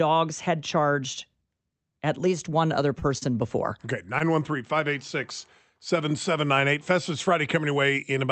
dogs had charged at least one other person before. Okay, 913 586 7798. Festivus Friday coming away in about